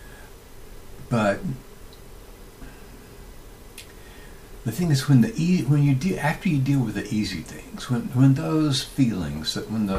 But the thing is when the e when you deal after you deal with the easy things when when those feelings that when